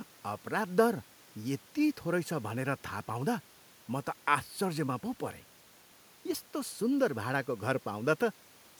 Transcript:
अपराध दर यति थोरै छ भनेर थाहा पाउँदा म त आश्चर्यमा पो परेँ! यस्तो सुन्दर भाडाको घर पाउँदा त